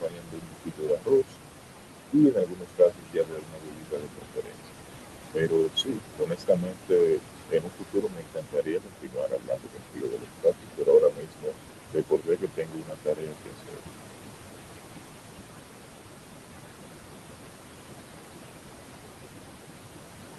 acompañan de un poquito de arroz y en algunos casos ya de una bebida de preferencia. Pero sí, honestamente, en un futuro me encantaría continuar hablando contigo de los platos, pero ahora mismo recordé que tengo una tarea que hacer.